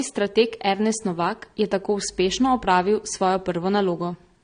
strateg Ernest Novak je tako uspešno opravil svojo prvo nalogo.